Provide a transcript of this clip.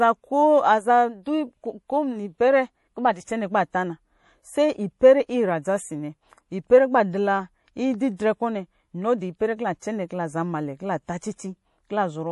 ko wini ipɛrɛ ku ba di cɛnɛ ku ba tana, see ipɛrɛ ira dzasi nɛ ipɛrɛ ku ba dila idirɛ kɔ̄ nɛ nɔ di pɛrɛ kin lacɛ nɛ kin la zanmalɛ kila ta cici kila zɔrɔ